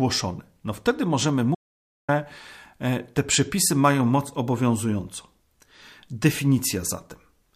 ogłoszone. No wtedy możemy mówić, że e, te przepisy mają moc obowiązującą. Definicja zatem.